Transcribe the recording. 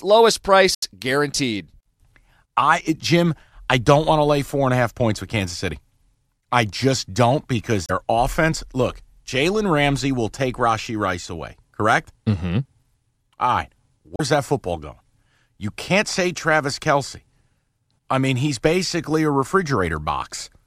lowest price guaranteed. I, Jim, I don't want to lay four and a half points with Kansas City. I just don't because their offense. Look, Jalen Ramsey will take Rashee Rice away, correct? Mm-hmm. All right. Where's that football going? You can't say Travis Kelce. I mean, he's basically a refrigerator box.